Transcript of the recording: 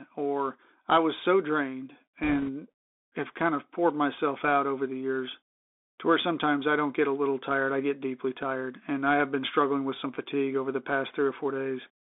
or I was so drained and have kind of poured myself out over the years to where sometimes I don't get a little tired, I get deeply tired. And I have been struggling with some fatigue over the past three or four days.